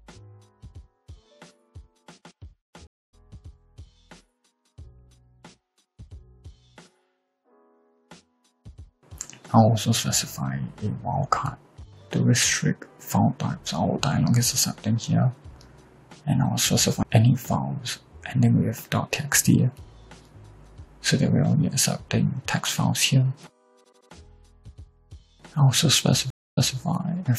also specify a wildcard to restrict file types. Our dialog is accepting here and I'll specify any files ending with .txt here. So we're only accepting text files here. I also specify